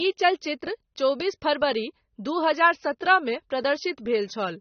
ई चलचित्र चौबीस फ़रवरी दू हजार सत्रह मे प्रदर्शित भेल छल।